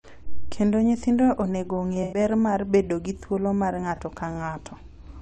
Kendo nyithindo onego ong’e ber mar bedo gi thuolo mar ng’ato ka ng’ato.